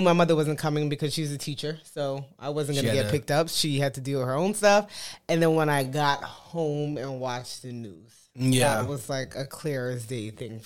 my mother wasn't coming because she's a teacher, so I wasn't gonna get picked up. She had to deal with her own stuff. And then when I got home and watched the news, Yeah. that was like a clear as day thing